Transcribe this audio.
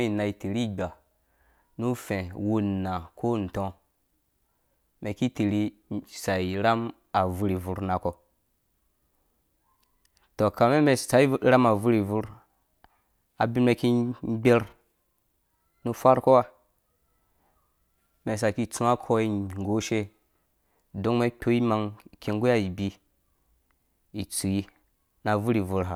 inai iutirhi isai irham abuurh-bvurh nakɔ, utɔ ukami umɛn isai mɛn iki ĩgbɛr nu farkoa umɛn iki isaki itsuã akɔ ing goshe uon umɛn ikpo imang umɛn iki inggoi itsui na abvurh-bvur ha.